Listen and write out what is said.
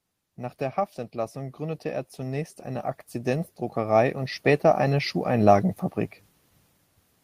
Nach der Haftentlassung gründete er zunächst eine Akzidenz-Druckerei und später eine Schuheinlagen-Fabrik.